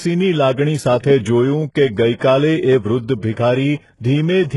લાગણી સાથે જોયું કે ગઈકાલે એ વૃદ્ધ ભિખારી ધીમે